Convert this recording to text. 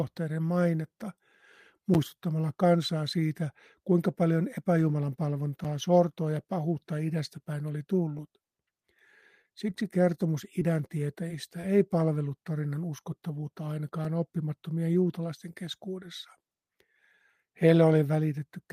kohteiden mainetta – muistuttamalla kansaa siitä, kuinka paljon epäjumalan palvontaa, sortoa ja pahuutta idästä päin oli tullut. Siksi kertomus idän tietäjistä ei palvellut tarinan uskottavuutta ainakaan oppimattomia juutalaisten keskuudessa. Heille oli välitetty